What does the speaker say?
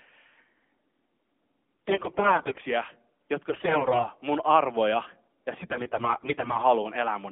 teenkö päätöksiä, jotka seuraa mun arvoja ja sitä, mitä mä, mitä mä haluan elää mun